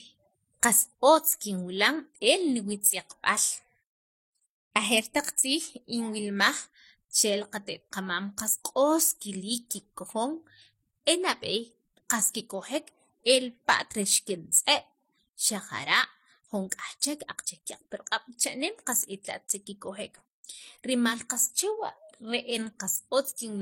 qas otz kinwilan el wutz'yaqb'al ajeer taq tziij inwilmaj chel qate't qamam qas q'os kiliik kikojon e nab'eey qas kikojek el pa't xiken tz'e' xaqara' jun k'ay chek aqache' kyaq pir q'ab' cha'neem qas etla' chek kikojek rimal qas chewa' re'en qas otz kinwilan